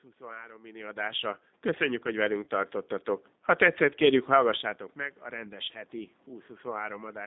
2023 mini adása. Köszönjük, hogy velünk tartottatok. Ha tetszett, kérjük, hallgassátok meg a rendes heti 2023